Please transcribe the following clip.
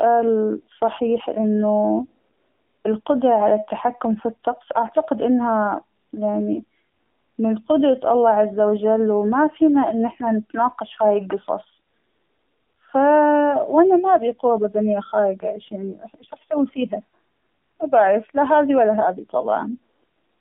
السؤال صحيح انه: القدرة على التحكم فى الطقس ، أعتقد إنها يعنى من قدرة الله عز وجل وما فينا ان أحنا نتناقش فى هاى القصص، فا وأنا مأبى قوة بدنية خارقة اش يعنى اش راح سوى فيها ، ما بعرف لاهادى ولا هادى طبعاً